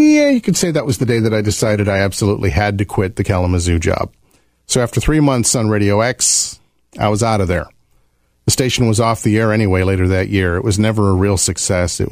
Yeah, you could say that was the day that I decided I absolutely had to quit the Kalamazoo job. So after three months on Radio X, I was out of there. The station was off the air anyway later that year. It was never a real success. It